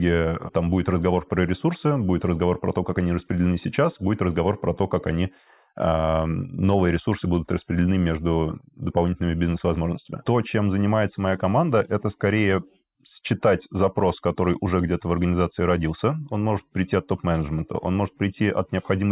итоге там будет разговор про ресурсы, будет разговор про то, как они распределены сейчас, будет разговор про то, как они а, новые ресурсы будут распределены между дополнительными бизнес-возможностями. То, чем занимается моя команда, это скорее считать запрос, который уже где-то в организации родился. Он может прийти от топ-менеджмента, он может прийти от необходимости